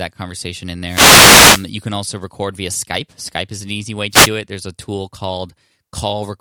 that conversation in there. Um, you can also record via Skype. Skype is an easy way to do it. There's a tool called Call